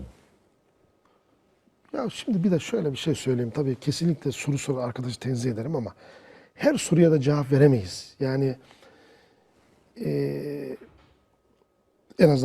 Ya şimdi bir de şöyle bir şey söyleyeyim. Tabii kesinlikle soru soru arkadaşı tenzih ederim ama her soruya da cevap veremeyiz. Yani e, en azından